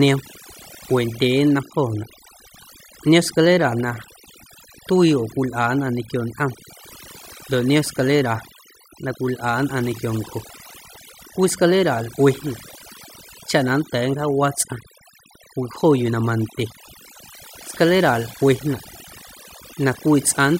niom wendyee nnom joonaꞌ, niom scalera na tuii oo na cwilꞌa nnꞌaⁿ ñequio nꞌoom ndoꞌ niom scalera na cwilꞌa nnꞌaⁿ ñequio ncjo. Cwii scalera lꞌuenaꞌ chaꞌ na nnda̱a̱ nncjaawa tsꞌaⁿ cwii joo yuu na mandye, scalera lꞌuenaꞌ na cwii tsꞌaⁿ